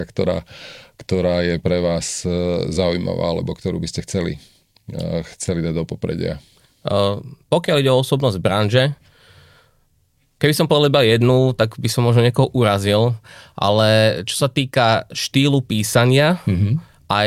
ktorá ktorá, je pre vás e, zaujímavá, alebo ktorú by ste chceli, e, chceli dať do popredia? Uh, pokiaľ ide o osobnosť branže, keby som povedal iba jednu, tak by som možno niekoho urazil, ale čo sa týka štýlu písania, mm-hmm aj